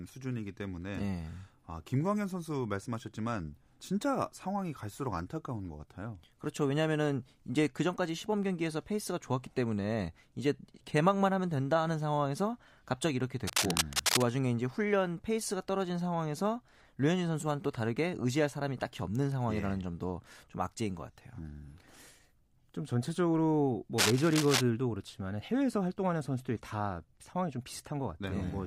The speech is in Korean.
수준이기 때문에 네. 아, 김광현 선수 말씀하셨지만 진짜 상황이 갈수록 안타까운 것 같아요. 그렇죠. 왜냐하면은 이제 그 전까지 시범 경기에서 페이스가 좋았기 때문에 이제 개막만 하면 된다 하는 상황에서 갑자기 이렇게 됐고 음. 그 와중에 이제 훈련 페이스가 떨어진 상황에서 류현진 선수와는 또 다르게 의지할 사람이 딱히 없는 상황이라는 예. 점도 좀 악재인 것 같아요. 음. 좀 전체적으로 뭐 메이저리거들도 그렇지만 해외에서 활동하는 선수들이 다 상황이 좀 비슷한 것 같아요. 네. 뭐